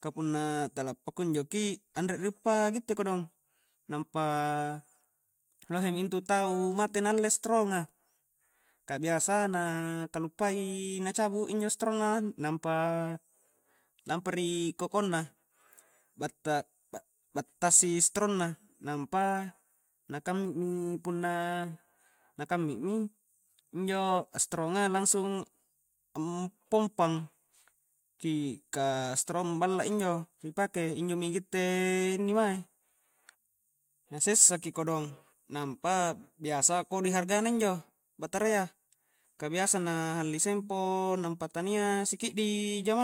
Ka punna tala pakunjo ki anre ri uppa gitte kodong, nampa lohemi intu tau mate na alle setrongnga ka biasa na kallupai i na cabuk injo setrongna nampa lampa ri kokonna batta-battasi setrong na, nampa na kammi mi punna-na kammi mi injo setrongnga langsung pompang ki ka setrong balla injo ri pake, injomi gitte inni mae na sessaki kodong, nampa biasa kodi harga na injo batarayya ka biasa na halli sempo nampa tania sikiddi